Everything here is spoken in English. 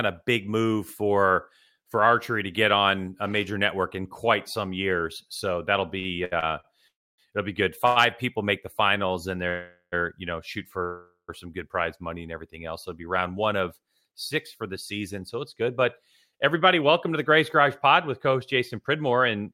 of big move for for archery to get on a major network in quite some years. So that'll be uh, it'll be good. Five people make the finals, and they're you know shoot for some good prize money and everything else. So it'll be round one of six for the season, so it's good, but Everybody, welcome to the Grace Garage Pod with co host Jason Pridmore. And